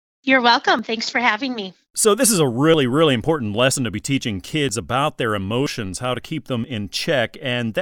You're welcome. Thanks for having me. So, this is a really, really important lesson to be teaching kids about their emotions, how to keep them in check, and